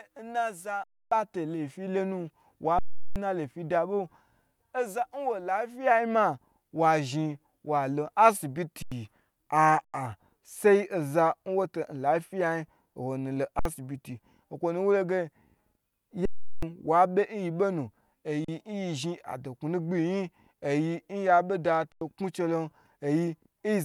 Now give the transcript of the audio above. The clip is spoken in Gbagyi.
in aza ba to laifi lonu, wa in na laifi da bo nu, oza in wo in lafiyayi ma zhi walo asibiti ah ah sei oza in wo to in lafiyayin owonu lo asibiti, okwo nu wu loge yesi wa bye in yi boh nu oyi inyi zhi adoknunugbyiyi yin, oyi in ya boh da to knuchelo, oyi in ye